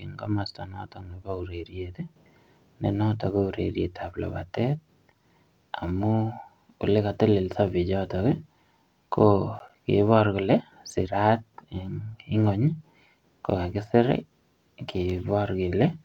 eng' komosto notok nebo ureriet, ne ntotok ko urerietab labatet, amu ole kateleledo bichotok, ko kebor kole sirat eng' ing'uny, kokakisir kebor kele